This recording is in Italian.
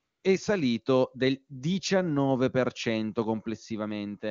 è salito del 19% complessivamente.